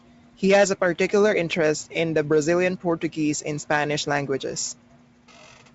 He has a particular interest in the Brazilian Portuguese and Spanish languages.